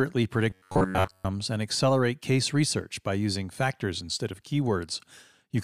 predict court outcomes and accelerate case research by using factors instead of keywords. You